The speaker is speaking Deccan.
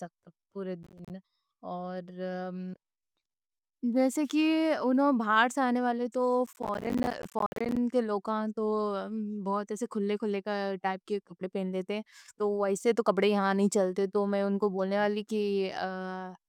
سکتا ہے۔ جیسے کہ انہوں بھارت سے آنے والے تو فورین کے لوکاں تو بہت کھلے کھلے ٹاپ کے کپڑے پہن لیتے ہیں، تو ویسے تو کپڑے یہاں نہیں چلتے۔ تو میں انہوں کو بولنے والی کہ